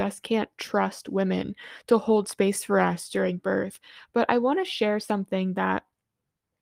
just can't trust women to hold space for us during birth. But I want to share something that